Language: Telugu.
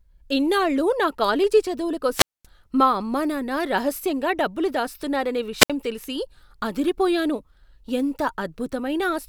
ఇన్నాళ్లూ నా కాలేజీ చదువుల కోసం మా అమ్మానాన్న రహస్యంగా డబ్బులు దాస్తున్నారనే విషయం తెలిసి అదిరిపోయాను. ఎంత అద్భుతమైన